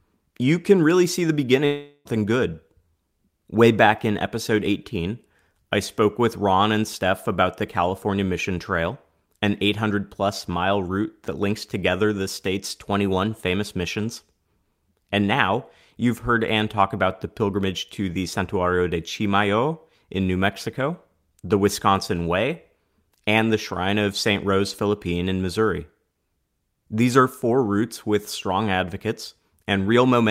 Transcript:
you can really see the beginnings something good. Way back in episode 18, I spoke with Ron and Steph about the California Mission Trail, an 800 plus mile route that links together the state's 21 famous missions. And now, you've heard Ann talk about the pilgrimage to the Santuario de Chimayo in New Mexico the Wisconsin Way, and the Shrine of St. Rose Philippine in Missouri. These are four routes with strong advocates and real